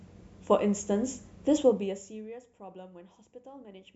for instance this will be a serious problem when hospital management